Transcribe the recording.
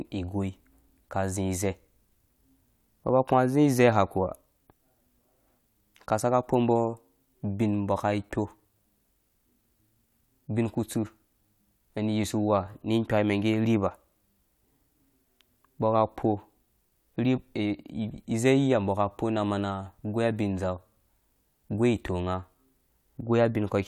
igoi ka zi izɛ mbɔ ba kuzi izɛ ha kowa ka saka kpɔ mbɔ ubin mbɔ kai kpo ubin kutsu mɛn yisu wuhani kpai mɛngge viba mbɔ ka ize yiha mbɔ ka kpɔ nama boi abin dzau goi honga na nama goi abin ki